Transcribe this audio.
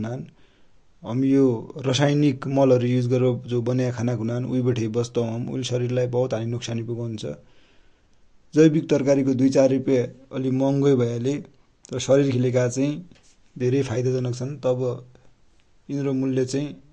हुनान। हमि यो रसाइनिक मल हरु प्रयोग गर्बटी बनेका खानाकि हुनान उइ बठे बच्तौ । उइले सरिर लाइ बहुत हानि नोक्सानि पुगौन्छ । जैबिक तरकारि को दुइ चार रुप्या महङ्गो भयाले सरिर कि लेखा धेरै फाइदाजनक छ्न, तब यिनरो मुल्य चाइ